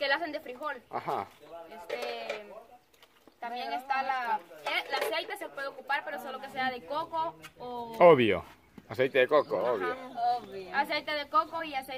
que la hacen de frijol. Ajá. Este... También está la... El eh, aceite se puede ocupar, pero solo que sea de coco o... Obvio. Aceite de coco, obvio. obvio. Aceite de coco y aceite